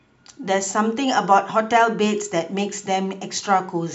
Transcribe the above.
there's something about hotel beds that makes them extra cosy